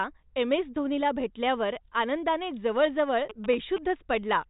एम.एस.धोनीला भेटल्यावर आनंदाने जवळजवळ बेशुद्धच पडला.